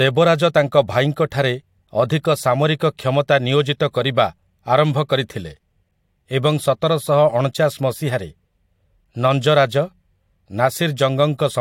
ଦେବରାଜ ତାଙ୍କ ଭାଇଙ୍କଠାରେ ଅଧିକ ସାମରିକ କ୍ଷମତା ନିୟୋଜିତ କରିବା ଆରମ୍ଭ କରିଥିଲେ, ଏବଂ ସତରଶହ ଅଣଚାଶ ମସିହାରେ, ନଞ୍ଜରାଜ, ନାସିର ଜଙ୍ଗ୍‌ଙ୍କ